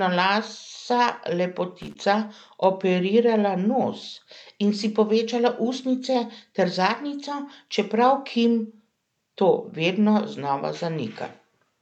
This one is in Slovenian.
temnolasa lepotica operirala nos in si povečala ustnice ter zadnjico, čeprav Kim to vedno znova zanika.